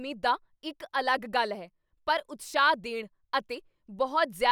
ਉਮੀਦਾਂ ਇੱਕ ਅਲੱਗ ਗੱਲ ਹੈ, ਪਰ ਉਤਸ਼ਾਹ ਦੇਣ ਅਤੇ ਬਹੁਤ